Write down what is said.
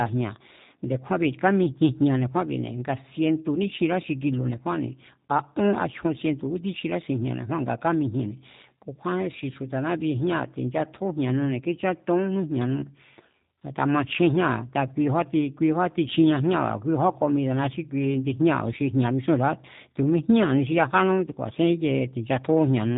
jña̱, nde̱kjúánbi̱ kámijin jña̱ nde̱kjúánbi̱ne̱ nga sientu̱ní chjirá xi kilu̱ nde̱kjúánne̱, a ón a jyon sientu̱ kútjín chjirá xi jña̱ nde̱kjúánbi̱ nga kámijinne̱, kukjúán xi chju̱ta̱na xí bie jñáa̱ ti̱nchatjó jña̱nune̱ kí chátoónjún jna̱nu a̱ta machjen jnáa̱, kui kjúan tichiniea jñáa̱ba̱ kuikjúán komida̱na xí kui indi jñáa̱ba̱ xi jña̱ mixúnra̱á tu̱ mi jñáa̱ni xi yajána ku̱a̱sin íkie ti̱nchatjójún jña̱nu.